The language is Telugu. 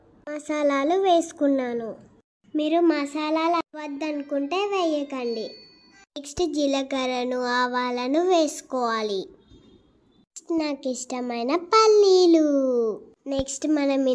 మసాలాలు వేసుకున్నాను మీరు మసాలాలు వద్దనుకుంటే వేయకండి నెక్స్ట్ జీలకర్రను ఆవాలను వేసుకోవాలి నాకు ఇష్టమైన పల్లీలు నెక్స్ట్ మనం